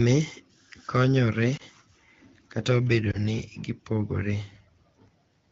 konyore kata obedo ni gipogore.